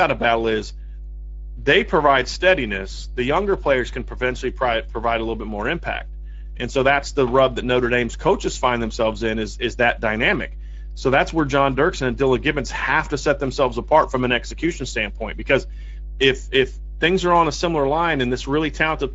got to battle is they provide steadiness. The younger players can potentially provide a little bit more impact, and so that's the rub that Notre Dame's coaches find themselves in is is that dynamic. So that's where John Dirksen and Dillan Gibbons have to set themselves apart from an execution standpoint because if if things are on a similar line and this really talented